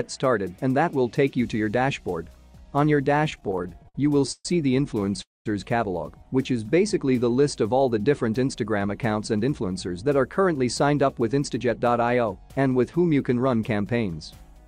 started and that will take you to your dashboard on your dashboard, you will see the influencers catalog, which is basically the list of all the different Instagram accounts and influencers that are currently signed up with Instajet.io and with whom you can run campaigns.